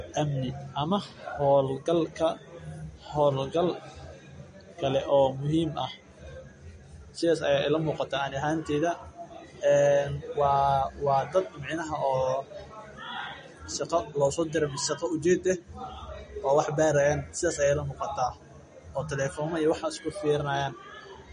amni ama hool gal kale oo muhiim ah waa shaqa ujeed saas ayeey iila muuqataa.